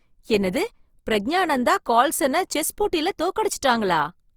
என்னது பிரக்ஞானந்தா கார்ல்சனை செஸ் போட்டியில தோக்கடிச்சிட்டாங்களா!